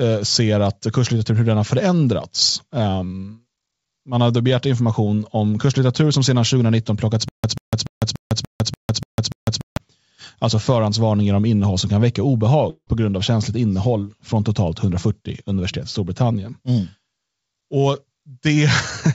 eh, ser att kurslitteratur kurslitteraturen har förändrats. Um, man har då begärt information om kurslitteratur som sedan 2019 plockats Alltså förhandsvarningar om innehåll som kan väcka obehag på grund av känsligt innehåll från totalt 140 universitet i Storbritannien. Mm. Och det,